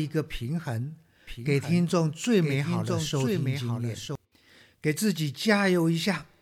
一个平衡，给听众最美好的收听经验。给自己加油一下。